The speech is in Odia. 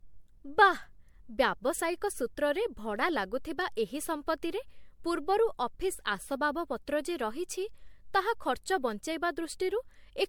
ବାଃ! ବ୍ୟାବସାୟିକ ସୂତ୍ରରେ ଭଡ଼ା ଲାଗୁଥିବା ଏହି ସମ୍ପତ୍ତିରେ ପୂର୍ବରୁ ଅଫିସ୍ ଆସବାବପତ୍ର ଯେ ରହିଛି, ତାହା ଖର୍ଚ୍ଚ ବଞ୍ଚେଇବା ଦୃଷ୍ଟିରୁ